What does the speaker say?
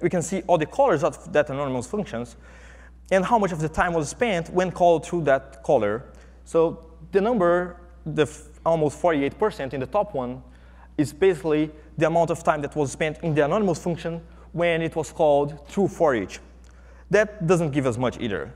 we can see all the callers of that anonymous functions and how much of the time was spent when called through that caller. So the number, the almost 48% in the top one, is basically the amount of time that was spent in the anonymous function when it was called through for each. That doesn't give us much either.